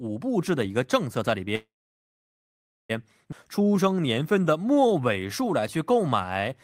五步制的一个政策在里边。那出生年份的末尾数来去购买